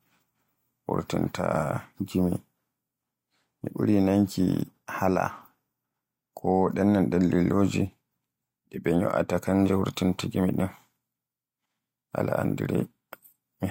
wurtinta gimi. Mi ɓuri nanuuki hala, ko ɗen non ɗen liloje ɗe ɓe nyo'ata ko kanje wurtinta gimi ɗin, ala anndi rey, mi